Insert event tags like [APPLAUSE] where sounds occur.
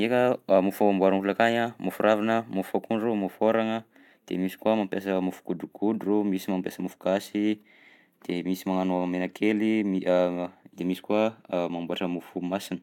ndraika, [HESITATION] mofo amboarin'olona akagny a: mofo ravina, mofo akondro, mofo ôragna, de misy koa mampiasa mofo godrogodro, misy mampiasa mofo gasy, de misy magnano menakely ny [HESITATION] de misy koa [HESITATION] mamboatra mofo masina,